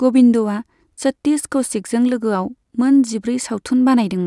गबिन्दआ सतिश कौशिकजों लोगोआव मोन जिब्रै सावथुन बानायदोंमोन।